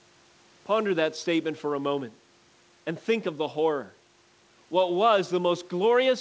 Ponder that statement for a moment and think of the horror. What was the most glorious